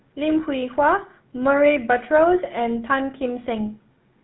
Lim Hwee Hua Murray Buttrose and Tan Kim Seng